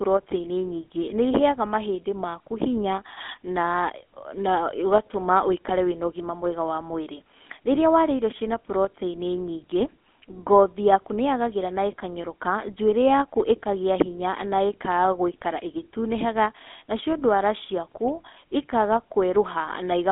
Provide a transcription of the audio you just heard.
protein nyingĩ nĩ iheaga mahĩndĩ maku hinya na, na ũgatũma wĩikare wĩna ũgima mwega wa mwĩrĩ. Rĩrĩa warĩa irio ciĩna protein nyingĩ, ngothi yaku nĩ yagagĩra na ĩkanyoroka, njuĩrĩ yaku ĩkagĩa hinya na ĩkaga gũikara ĩgĩtunĩhaga, nacio ndwara ciaku ikaga kwerũha na